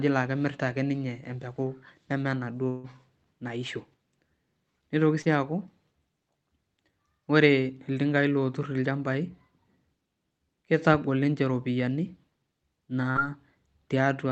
la kemirta ake ninye empeku nemenaduo naisho. Nitoki si aku, ore iltinkai lotur ilchambai, kitagol ninche ropiyiani, naa tiatua